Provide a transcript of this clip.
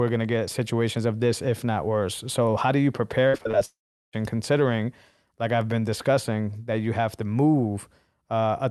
going to get situations of this, if not worse. So, how do you prepare for that considering, like I've been discussing, that you have to move? uh, a